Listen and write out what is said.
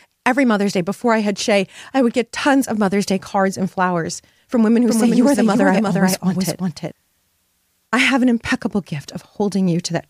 every Mother's Day, before I had Shay, I would get tons of Mother's Day cards and flowers from women who say, You are the mother I always wanted. I have an impeccable gift of holding you to that